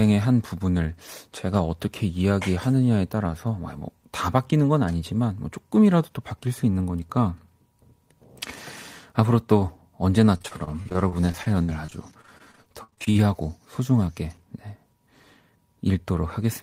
한 부분을 제가 어떻게 이야기하느냐에 따라서 뭐 다 바뀌는 건 아니지만 뭐 조금이라도 또 바뀔 수 있는 거니까 앞으로 또 언제나처럼 여러분의 사연을 아주 더 귀하고 소중하게 네, 읽도록